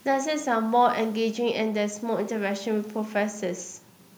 lessons are more engaging and there's more interaction with professors